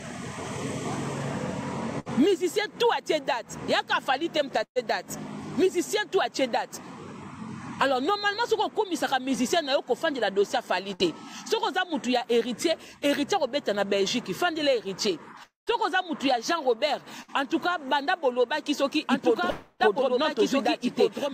musicien tu atie date yaka afali te mutu atie date musicien tu atie date alors normalement soki okómisaka musicien na de la dossier falité. Ce qu'on a mutué ya héritier héritier Robert na belgique de l'héritier. Ce qu'on a ya jean robert en tout cas banda bolobaki soki hippodrome hippodrome non tozwi dati te bokende